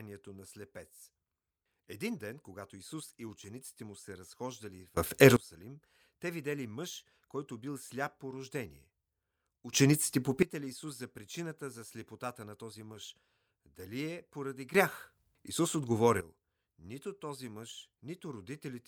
зрението на слепец. Един ден, когато Исус и учениците му се разхождали в Ерусалим, те видели мъж, който бил сляп по рождение. Учениците попитали Исус за причината за слепотата на този мъж. Дали е поради грях? Исус отговорил: Нито този мъж, нито родителите